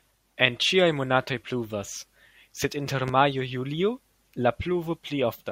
En ĉiuj monatoj pluvas, sed inter majo-julio la pluvo pli oftas.